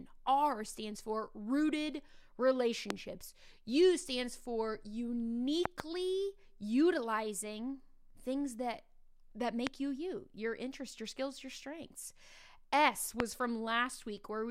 R stands for rooted, relationships. U stands for uniquely utilizing things that that make you you, your interests, your skills, your strengths. S was from last week where